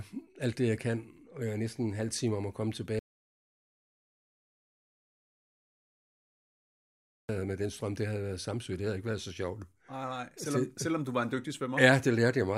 alt det, jeg kan. Og jeg er næsten en halv time om at komme tilbage havde med den strøm, det havde været Samsø, det havde ikke været så sjovt. Nej, nej, selvom, selvom du var en dygtig svømmer. Ja, det lærte jeg meget